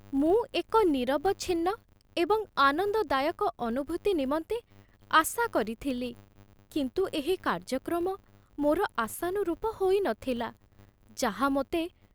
ମୁଁ ଏକ ନିରବଚ୍ଛିନ୍ନ ଏବଂ ଆନନ୍ଦଦାୟକ ଅନୁଭୂତି ନିମନ୍ତେ ଆଶା କରିଥିଲି, କିନ୍ତୁ ଏହି କାର୍ଯ୍ୟକ୍ରମ ମୋର ଆଶାନୁରୂପ ହୋଇନଥିଲା, ଯାହା ମୋତେ